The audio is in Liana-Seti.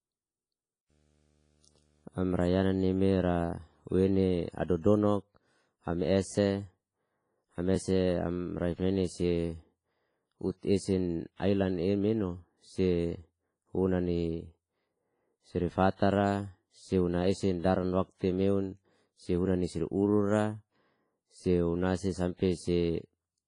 Amra yanani me ra weni adodonok am ese am ese amra ifnaini se ut esen aylan emeno se una ni serifatara seu nai esen daran wakte meun, se hurani se huru ra seu nasi sampe se.